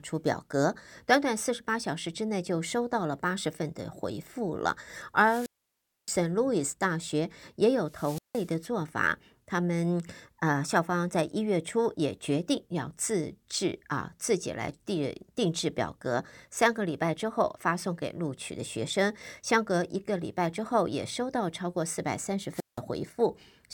出表格。短短四十八小时之内，就收到了八十份的回复了。路易斯大学也有做法。他们，呃，校方在一月初也决定要自制啊，自己来定定制表格，三个礼拜之后发送给录取的学生。相隔一个礼拜之后，也收到超过四百三十回复。